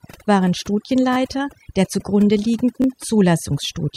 waren Studienleiter der zugrunde liegenden Zulassungsstudie.